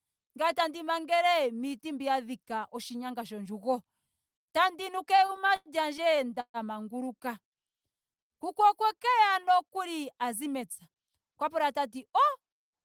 ngame tandi mangele miiti mbi ya dhika oshinyanga shondjugo. Tandi nuka eyuma lyandje nda manguluka. Kuku okweke ya nokuli a zi mepya. okwa pula kutya o